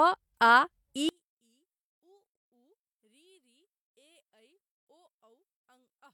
आ इ ई उ ऊ ऋ ॠ ए ऐ ओ औ अं अः